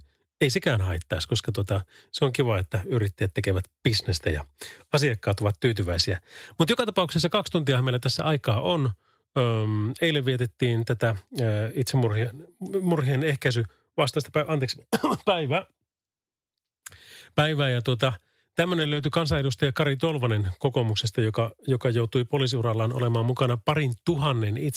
Ei sekään haittaisi, koska tota, se on kiva, että yrittäjät tekevät bisnestä ja asiakkaat ovat tyytyväisiä. Mutta joka tapauksessa kaksi tuntia meillä tässä aikaa on. Öm, eilen vietettiin tätä ö, itsemurhien murhien ehkäisy vastaista päivää, anteeksi, päivää. Päivää ja tuota, Tämmöinen löytyi kansanedustaja Kari Tolvanen kokoomuksesta, joka, joka joutui poliisiurallaan olemaan mukana parin tuhannen